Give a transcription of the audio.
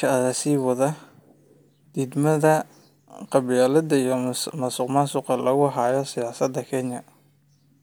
ayaa sii waday diidmada qabyaaladda iyo musuqmaasuqa lagu hayo siyaasadda Kenya.